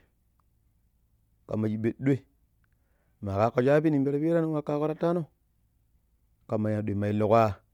kamma shiba ɗuai ma kako shabi pero piira ning wa ƙaaƙo tatano kama yada ma illuƙoa